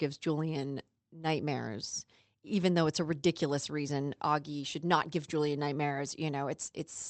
gives Julian nightmares even though it's a ridiculous reason, Auggie should not give Julian nightmares. You know, it's it's,